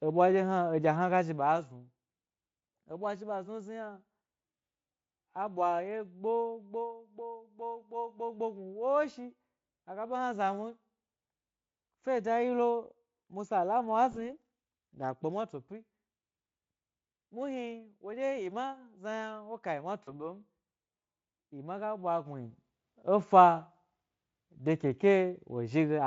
ebwa dye hna eɗya hna ga zhi ɓa znu eɓwa zhi ɓa znu zni yna a ɓwa eye gbo gbo gbo gbo gbo gbo gbo gnu woshi aga zhi ɓa ɓe hna zamu te dea yi lo musa la mwa ga kpe mato pi muhni wodye zna yna woɗye emma kayi mwato be m emma ga bwa gbmi e fa de keke wo zhi ge